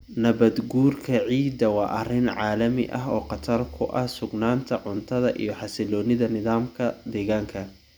Nabaad-guurka ciidda waa arrin caalami ah oo khatar ku ah sugnaanta cuntada iyo xasilloonida nidaamka deegaanka.